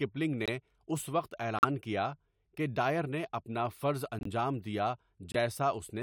coupling نے اس وقت اعلان کیا کہ ڈائر نے 'اپنا فرض انجام دیا جیسا اس